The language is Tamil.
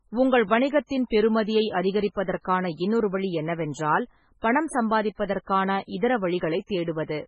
உங்கள் வணிகத்தின் பெறுமதியை அதிகரிப்பதற்கான இன்னொரு வழி என்னவென்றால், பணம் சம்பாதிப்பதற்கான இதர வழிகளைத் தேடுவது.